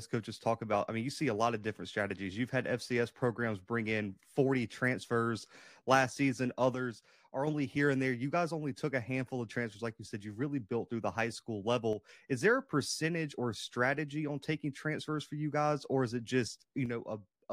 coaches talk about i mean you see a lot of different strategies you've had fcs programs bring in 40 transfers last season others are only here and there you guys only took a handful of transfers like you said you've really built through the high school level is there a percentage or strategy on taking transfers for you guys or is it just you know a,